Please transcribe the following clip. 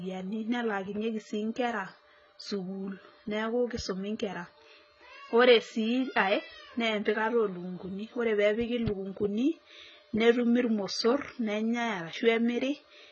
ropiyaiani. Nelaakinyeki si nkera, sukuul. Neeku kisumi nkera. Ore si ai, nempikata olukunkuni. Ore pepiki ilukunkuni, netumi irmosor, nenyai arashu emiri,